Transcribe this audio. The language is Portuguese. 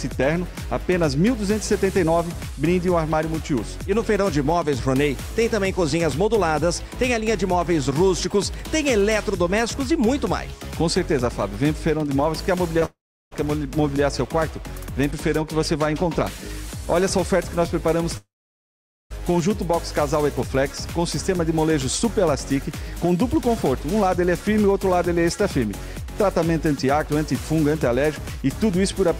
interno, apenas 1.279, brinde um armário multiuso. E no feirão de móveis, Roney, tem também cozinhas moduladas, tem a linha de móveis rústicos, tem eletrodomésticos e muito mais. Com certeza, Fábio. Vem pro feirão de móveis, quer mobiliar quer mobiliar seu quarto? Vem pro feirão que você vai encontrar. Olha essa oferta que nós preparamos Conjunto box casal Ecoflex com sistema de molejo super elastic, com duplo conforto. Um lado ele é firme, o outro lado ele é extra firme tratamento antiácido, antifungo, antialérgico e tudo isso por